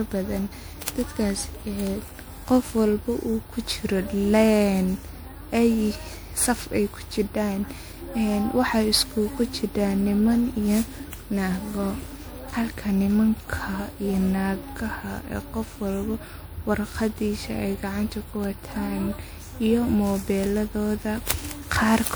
badan. Dadkas qof walba uu kujiro leen, saf ay kujidan waxey isugu jidan niman iyo nago. Halka nimanka iyo nagaha qof walba uu warqadisa gacanta ku watan iyo mobel yadoda ,qarkod